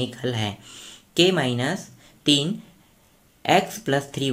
हल हैं के माइनस तीन एक्स प्लस थ्री